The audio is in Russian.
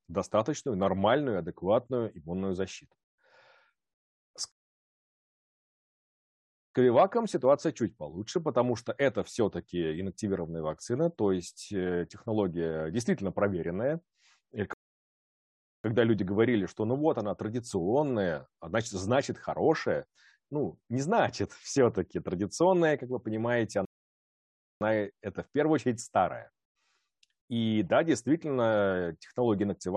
достаточную, нормальную, адекватную иммунную защиту. С Ковиваком ситуация чуть получше, потому что это все-таки инактивированная вакцина, то есть э, технология действительно проверенная. И когда люди говорили, что ну вот она традиционная, а значит, значит хорошая, ну, не значит все-таки традиционная, как вы понимаете, она э, это в первую очередь старая. И да, действительно, технология инактивации